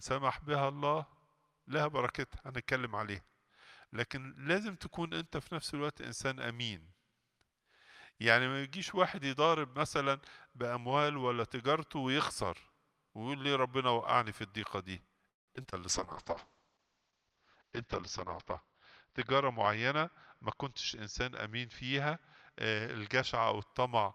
سمح بها الله لها بركتها هنتكلم عليها لكن لازم تكون أنت في نفس الوقت إنسان أمين يعني ما يجيش واحد يضارب مثلا بأموال ولا تجارته ويخسر ويقول لي ربنا وقعني في الضيقة دي أنت اللي صنعتها انت اللي صنعتها تجارة معينة ما كنتش انسان امين فيها آه، الجشع او الطمع